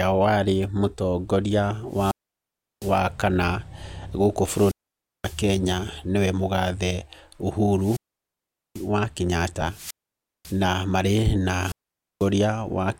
warĩ mũtongoria kana gũkũ Kenya nĩwe mũgathe Uhuru wa Kenyatta, na marĩ na mũtongoria wa